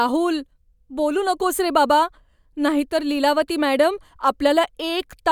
राहुल! बोलू नकोस रे बाबा, नाहीतर लीलावती मॅडम आपल्याला एक